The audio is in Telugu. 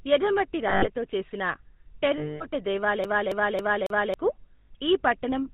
ఎర్రమట్టి రాళ్లతో చేసిన టెర్రకోట దేవాలయాలకు ఈ పట్టణం